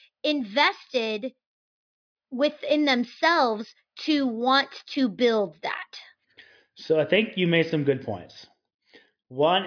invested within themselves to want to build that. So I think you made some good points. One,